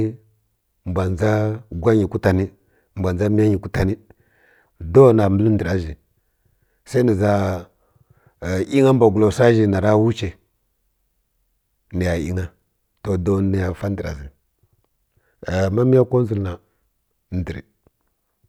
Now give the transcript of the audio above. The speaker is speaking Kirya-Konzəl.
mbw dʒa gura ngo gutan mbw dʒamiu nyi gutan dow na məl ndəra zhi su nə za inya mbwyulo wsa zhi na ru wuce nə inya to do ni ya ya mbərazi ma miya kodʒil na ndəri